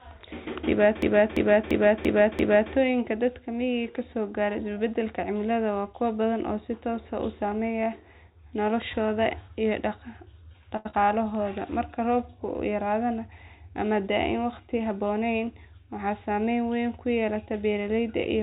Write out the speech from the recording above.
Dhibaatooyinka dadka miyiga ka soo gaara isbedbedelka cimilada waa kuwo badan oo si toos ah u saameeya noloshooda iyo dhaqaalahooda. Marka roobabku yaraadaan ama da aan waqti aan habboonayn waxaa saamayn weyn ku yeelata beeraleyda iyo